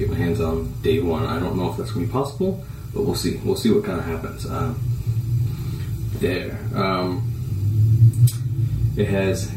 get my hands on day one. I don't know if that's gonna be possible, but we'll see. We'll see what kind of happens. Um, there. Um, it has